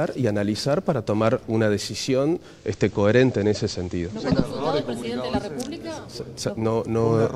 y analizar para tomar una decisión este, coherente en ese sentido. ¿No el presidente de la República? No, no, ¿Un